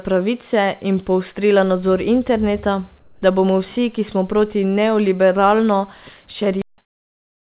pravice in poostrila nadzor interneta, da bomo vsi, ki smo proti neoliberalno šeriatski